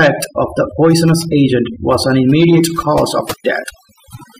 effect of the poisonous agent was an immediate cause of death.